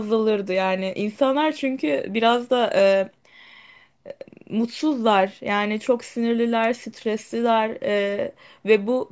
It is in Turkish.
azalırdı yani. insanlar çünkü biraz da e, mutsuzlar yani çok sinirliler, stresliler e, ve bu